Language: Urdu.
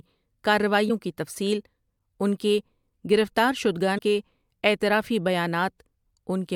کاروائیوں کی تفصیل، ان کے گرفتارشدگان کے اعترافی بیانات، ان کے